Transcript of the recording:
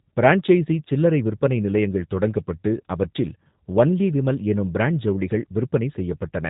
Franchise சில்லறை விற்பனை நிலையங்கள் தொடங்கப்பட்டு, அவற்றில் 'ஒன்லி விமல்' எனும் பிராண்ட் ஜவுளிகள் விற்பனை செய்யப்பட்டன.